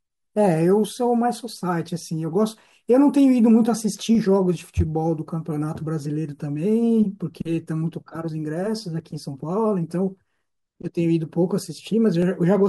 É, eu sou mais society, assim. Eu gosto. Eu não tenho ido muito assistir jogos de futebol do Campeonato Brasileiro também, porque estão muito caros os ingressos aqui em São Paulo, então eu tenho ido pouco assistir, mas eu já, eu já